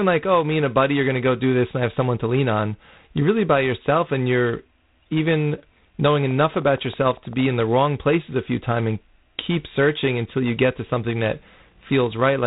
like, oh, me and a buddy are going to go do this and I have someone to lean on. You really by yourself and you're even knowing enough about yourself to be in the wrong places a few times and keep searching until you get to something that feels right.